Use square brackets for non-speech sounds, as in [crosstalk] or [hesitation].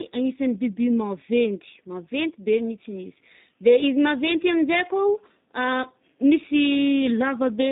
anisan’ny biby maventy, maventy be mitsiny izy. De izy maventy aminjay akao [hesitation] misy [hesitation] lava be